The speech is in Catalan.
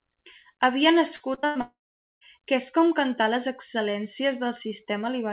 Havia nascut el que és com cantar les excel·lències del sistema